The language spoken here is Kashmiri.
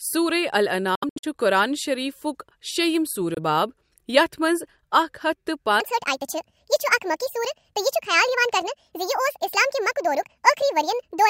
سورَے الانعام چھُ قُرآن شٔریٖفُک شییِم سوٗرٕ باب ، یَتھ مَنٛز اکھ ہتھ تہٕ پانٛژہٲٹھ آیتہٕ چھِ۔ یہٕ چھُ اَکھ مکی سوٗرٕ تہٕ یہٕ چھُ خیال یوان کرنہٕ زِ یہٕ اوس اسلام کِہ مکہٕ دورک ٲخری ؤرۍیَن دوران